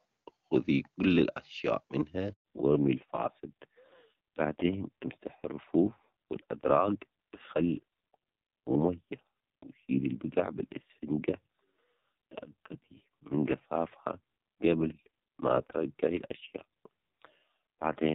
خذي كل الأشياء منها وارمي الفاسد، بعدين امسحي الرفوف والأدراج بخل وميه وشيلي البجع بالاسفنجة، تأكدي من جفافها جبل ما ترجعي الأشياء، بعدين